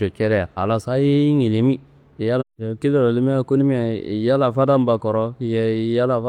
celia, halas hayi nginimi yalla limia konumia y- yalla fadamba korowo? Yeyi yalla